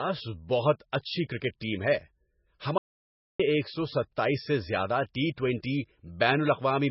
پاس بہت اچھی cricket team ہے۔ ہماری ایک سو ستائیس سے زیادہ ٹی ٹونٹی بین الاقوامی